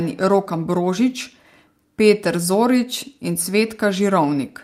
Rok Ambrožič, Peter Zorič in Cvetka Žirovnik.